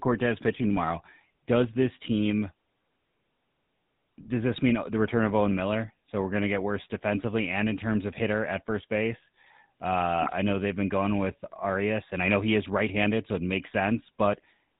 Cortes pitching tomorrow. Does this team does this mean the return of Owen Miller? So we're going to get worse defensively and in terms of hitter at first base. Uh, I know they've been going with Arias, and I know he is right-handed, so it makes sense. But